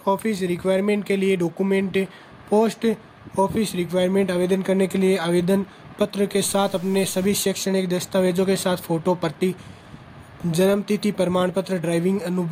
office requirement के लिए document post office requirement आवेदन करने के लिए आवेदन पत्र के साथ अपने सभी शैक्षणिक दस्तावेजों के साथ फ़ोटो प्रति जन्म तिथि प्रमाण पत्र ड्राइविंग अनुभव